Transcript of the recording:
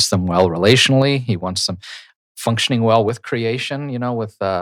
them well relationally. He wants them functioning well with creation, you know, with uh